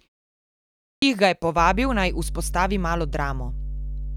Štih ga je povabil, naj vzpostavi Malo dramo.